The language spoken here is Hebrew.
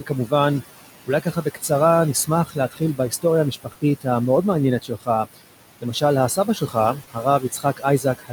כמובן, אולי ככה בקצרה נשמח להתחיל בהיסטוריה המשפחתית המאוד מעניינת שלך. למשל, הסבא שלך, הרב יצחק אייזק הלוי